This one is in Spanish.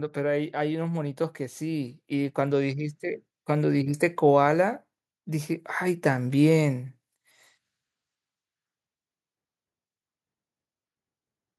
pero hay, hay unos monitos que sí. Y cuando dijiste, cuando dijiste koala, dije, ay, también.